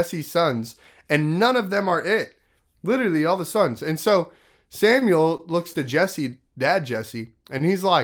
Jesse's sons, and none of them are it. Literally all the sons. And so Samuel looks to Jesse, dad Jesse, and he's like,